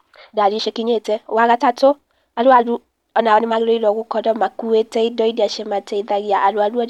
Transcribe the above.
ngari cikinyĩte, Wa gatatũ, arwaru o nao nĩ magĩrĩirwo gũkorwo makuĩte indo iria cimateithagia, arwaru